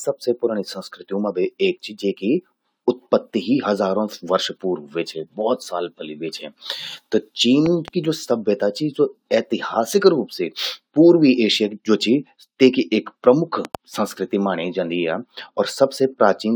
सबसे पुरणि संस्कृत्यूं मां बे एक चि, जेकि उत्पत्ति ही हजारो वर्ष पूर्व व्हे छे। भौत साल पलि व्हे छे। त चीन की ज्वो सभय्ता चि स्वो ऐतिहासिक रूप से पूर्वी एशिया ज्वो चि, तेकि एक प्रमुख संस्कृति माणये जंदि या। अर सबसे प्राचीन